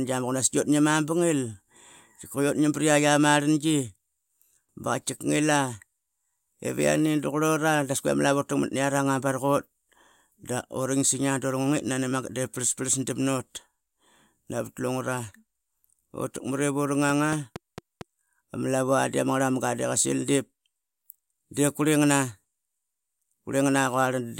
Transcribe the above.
muqunaski yutnima ba ngil. Tkika utnigim priyaiyia ma rangi bakatkika ngila, yane duqurlora das que iama lavu rataqmat niaranga barakot da urinsing durungung itnani davras prlas damnot navat lunguru uranganga ama lavn di ama ngarmanga di qa sil di qurlingn na qurlingn quarla di